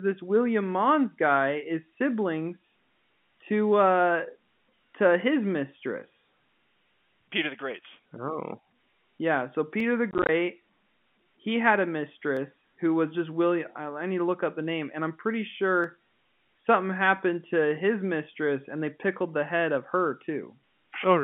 this William Mons guy is siblings to uh to his mistress. Peter the Great's. Oh. Yeah, so Peter the Great, he had a mistress who was just William I need to look up the name and I'm pretty sure something happened to his mistress and they pickled the head of her too. Oh